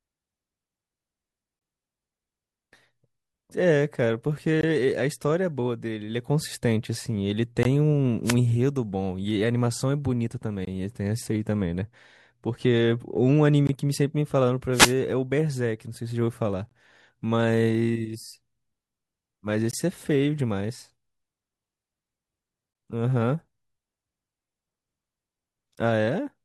É, cara, porque eh, a história é boa dele, ele é consistente, assim, ele tem um, um enredo bom, e a animação é bonita também, e tem esse aí também, né? Porque um anime que me sempre me falaram pra ver é o Berserk, não sei se você já ouviu falar, mas... mas esse é feio demais. Aham. Ah, é?